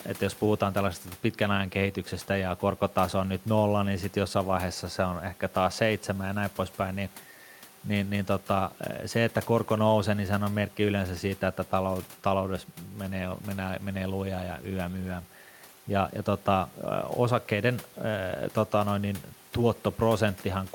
että jos puhutaan tällaisesta pitkän ajan kehityksestä ja korkotaso on nyt nolla, niin sitten jossain vaiheessa se on ehkä taas seitsemän ja näin poispäin, niin, niin, niin tota, se, että korko nousee, niin sehän on merkki yleensä siitä, että taloudessa menee, menee, menee lujaa ja YM, YM. Ja, ja tota, osakkeiden tota noin, niin tuottoprosenttihan